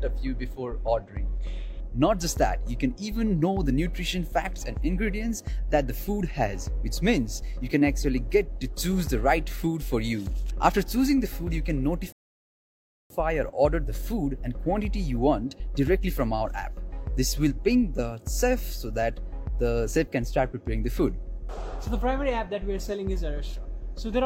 of you before ordering. Not just that, you can even know the nutrition facts and ingredients that the food has, which means you can actually get to choose the right food for you. After choosing the food, you can notify or order the food and quantity you want directly from our app. This will ping the chef so that the chef can start preparing the food. So the primary app that we are selling is ARestro. So there